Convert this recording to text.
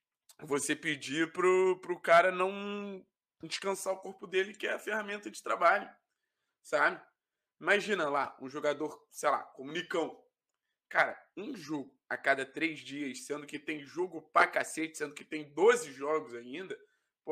você pedir pro, pro cara não descansar o corpo dele, que é a ferramenta de trabalho, sabe? Imagina lá, um jogador, sei lá, como Nicão, Cara, um jogo a cada três dias, sendo que tem jogo pra cacete, sendo que tem 12 jogos ainda, pô,